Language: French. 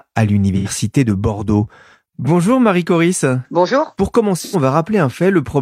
à l'université de Bordeaux. Bonjour Marie Coris. Bonjour. Pour commencer, on va rappeler un fait, le